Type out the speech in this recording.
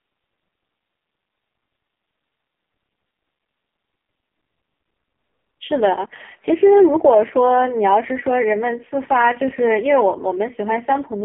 是的，其实如果说你要是说人们自发，就是因为我我们喜欢相同的